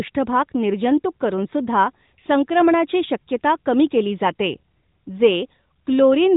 पृष्ठभाग निर्जंतुक करून सुद्धा संक्रमणाची शक्यता कमी केली जाते, जे क्लोरीन